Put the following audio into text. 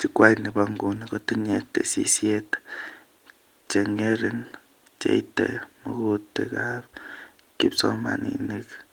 Jukwait ni bo nguni kotinye tesisyit chengerin cheite magutikab kipsomanink